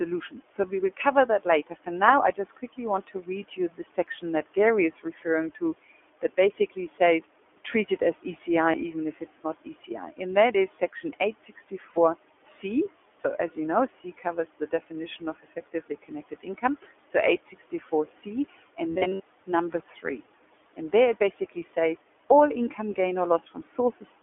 solution. So, we will cover that later. For now, I just quickly want to read you the section that Gary is referring to that basically says treat it as ECI, even if it's not ECI. And that is section 864C. So, as you know, C covers the definition of effectively connected income. So, 864C and then number three. And there it basically says all income gain or loss from sources